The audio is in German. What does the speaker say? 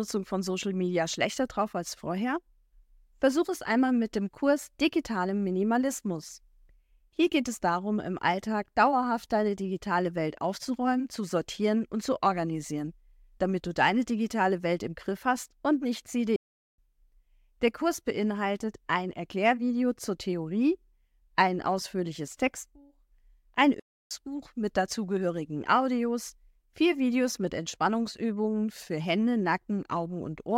Nutzung von Social Media schlechter drauf als vorher? Versuch es einmal mit dem Kurs Digitalem Minimalismus. Hier geht es darum, im Alltag dauerhaft deine digitale Welt aufzuräumen, zu sortieren und zu organisieren, damit du deine digitale Welt im Griff hast und nicht sie dich. Der Kurs beinhaltet ein Erklärvideo zur Theorie, ein ausführliches Textbuch, ein Übungsbuch mit dazugehörigen Audios, vier Videos mit Entspannungsübungen für Hände, Nacken, Augen und